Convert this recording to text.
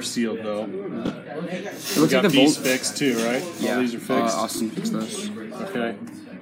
sealed though. It We looks like the these volt. fixed too, right? Yeah, All these are uh, awesome. Fix those. Okay.